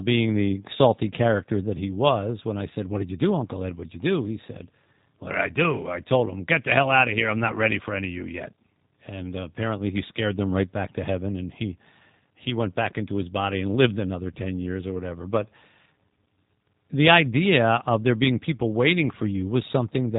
being the salty character that he was, when I said, What did you do, Uncle Ed? What'd you do? He said, What did I do? I told him, Get the hell out of here. I'm not ready for any of you yet. And uh, apparently he scared them right back to heaven and he he went back into his body and lived another 10 years or whatever. But the idea of there being people waiting for you was something that